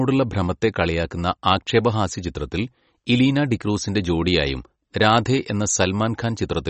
ഭ്രമത്തെ കളിയാക്കുന്ന ആക്ഷേപഹാസ്യചിത്രത്തിൽ ഇലീനാ ഡിക്രൂസിൻ്റെ ജോഡിയായും രാധെ എന്ന സൽമാൻ ഖാൻ ചിത്രത്തിലും